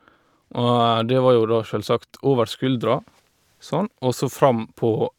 Og det var jo da sjølsagt over skuldra, sånn, og så fram på